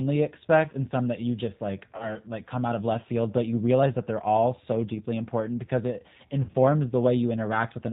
expect and some that you just like like come out of left field but you realize that they're all so deeply important because it informs the way you interact with an